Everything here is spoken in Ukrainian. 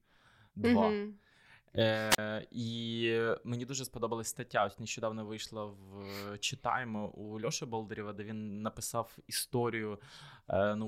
два. mm Е, І мені дуже сподобалась стаття. Ось нещодавно вийшла в читаймо у Льоші Болдерєва, де він написав історію е,